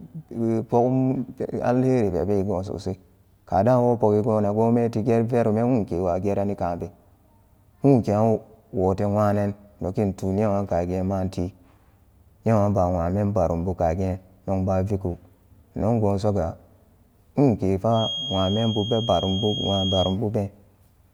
pogum ealheribebego sosai kodan wo pogi gonan gonbe meti ged veniman wuke wa gerani kambe nwukeyan wote nwunan nogin tu newan kage mati. Newan baa kwaa mem baarumbu kage nogba viku inno gosoga nwukefa waa membu be baarumbu nwaan burumbuben